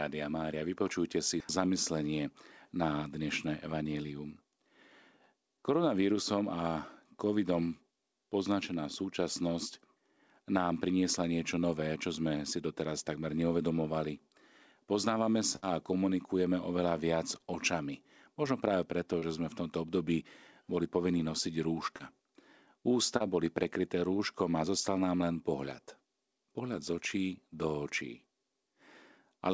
Rádia Mária, vypočujte si zamyslenie na dnešné evanílium. Koronavírusom a covidom poznačená súčasnosť nám priniesla niečo nové, čo sme si doteraz takmer neuvedomovali. Poznávame sa a komunikujeme oveľa viac očami. Možno práve preto, že sme v tomto období boli povinní nosiť rúška. Ústa boli prekryté rúškom a zostal nám len pohľad. Pohľad z očí do očí. Ale